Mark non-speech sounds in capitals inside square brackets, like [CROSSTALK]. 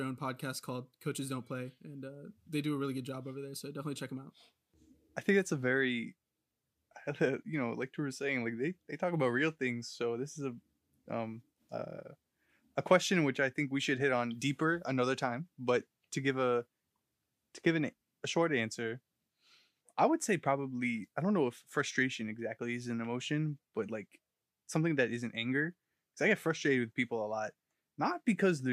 own podcast called Coaches Don't Play, and uh, they do a really good job over there. So definitely check them out. I think that's a very, [LAUGHS] you know, like we were saying, like they, they talk about real things. So this is a, um, uh, a question which I think we should hit on deeper another time. But to give a, to give an, a short answer, I would say probably I don't know if frustration exactly is an emotion, but like something that isn't anger. Because I get frustrated with people a lot not because they're